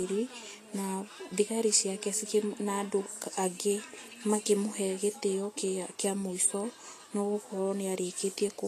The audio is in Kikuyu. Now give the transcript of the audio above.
Na thigari ciake cikĩ, na andũ angĩ makĩmũhe gitĩo kĩa mũico, nĩ gũkorwo nĩ arĩkitie